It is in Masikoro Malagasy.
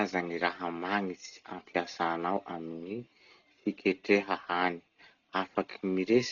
raha magnitsy ampiasanao amy gny fiketreha hany? Afaky miresaky